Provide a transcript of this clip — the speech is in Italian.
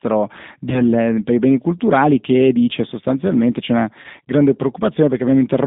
del, eh, per i beni culturali, che dice sostanzialmente c'è una grande preoccupazione perché abbiamo